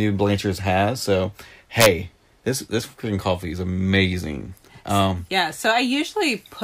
new Blanchard's has. So hey, this this cream coffee is amazing. Um, yeah, so I usually